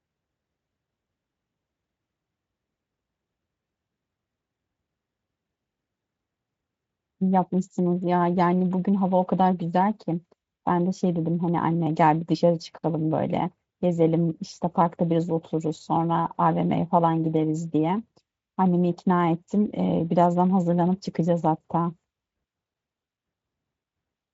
İyi yapmışsınız ya. Yani bugün hava o kadar güzel ki. Ben de şey dedim hani anne gel bir dışarı çıkalım böyle. Gezelim işte parkta biraz otururuz sonra AVM'ye falan gideriz diye. Annemi ikna ettim. Ee, birazdan hazırlanıp çıkacağız hatta.